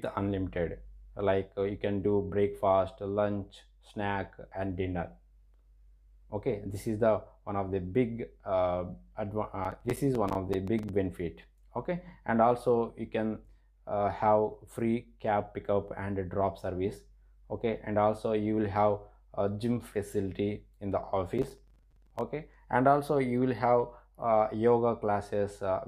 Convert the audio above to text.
unlimited, like uh, you can do breakfast, lunch, snack and dinner okay this is the one of the big uh, uh, this is one of the big benefit okay and also you can uh, have free cab pickup and drop service okay and also you will have a gym facility in the office okay and also you will have uh, yoga classes uh,